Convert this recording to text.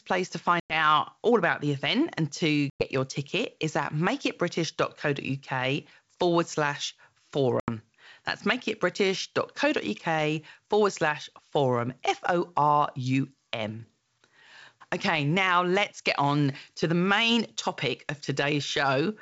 place to find out all about the event and to get your ticket is at makeitbritish.co.uk forward slash forum. That's makeitbritish.co.uk forward slash forum, F O R U M. Okay, now let's get on to the main topic of today's show,